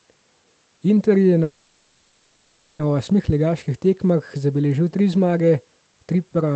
Inter je na osmih ligaški tekmah zabeležil tri zmage, tri